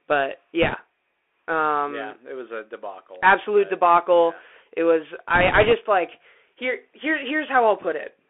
but yeah. Um, yeah, it was a debacle. Absolute but, debacle. It was I I just like here here here's how I'll put it.